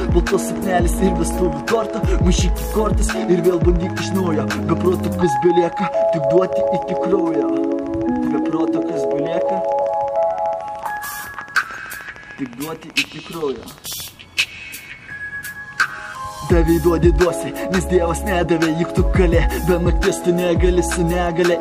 baltos suknelės ir vestuvių torta maišyk į kortas ir vėl bandyk iš naujo be proto kas belieka tik duoti iki kraujo be proto kas belieka tik duoti iki kraujo tevi duodi duosi, nes Dievas nedavė, juk tu gali, be nakties tu negali su negale